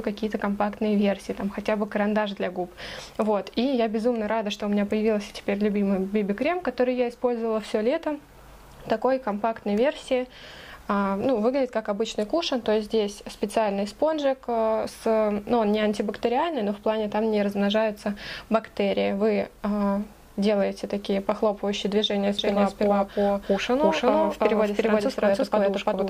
какие-то компактные версии, там, хотя бы карандаш для губ. Вот, и я безумно рада, что у меня появился теперь любимый BB-крем, который я использовала все лето, такой компактной версии. А, ну, выглядит как обычный кушан, то есть здесь специальный спонжик, э, с, ну, он не антибактериальный, но в плане там не размножаются бактерии. Вы а, делаете такие похлопывающие движения сперва по кушану, э, в переводе с французского это подушка, вот